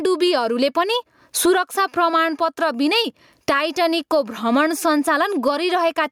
पनडुब्बीहरूले पनि सुरक्षा प्रमाणपत्र बिनै टाइटानिकको भ्रमण सञ्चालन गरिरहेका